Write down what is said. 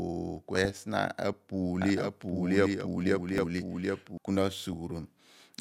sipho moony ekpu amem ku mem di mephul iboom ku na asughuron ku